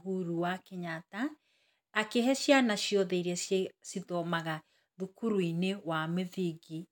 Ũhuru wa kenyatta, akĩhe ciana ciothe iria cĩ cithomaga thukuru-inĩ wa mĩthingi